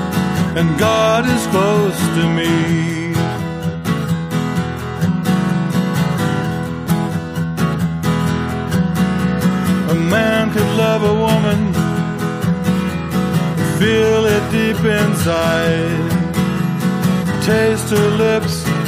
And God is close to me. Feel it deep inside. Taste her lips,